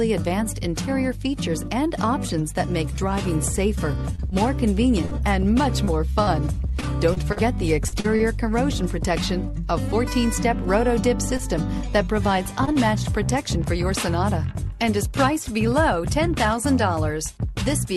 advanced interior features and options that make driving safer, more convenient, and much more fun. Don't forget the exterior corrosion protection, a 14-step roto-dip system that provides unmatched protection for your Sonata and is priced below $10,000. This